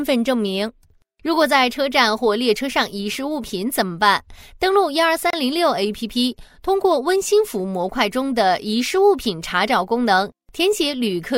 份证明。如果在车站或列车上遗失物品怎么办？登录幺二三零六 APP，通过温馨服务模块中的遗失物品查找功能，填写旅客